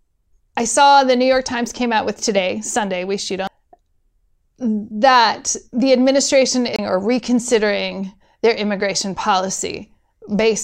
I saw the New York Times came out with today, Sunday, we shoot on that the administration is or reconsidering their immigration policy based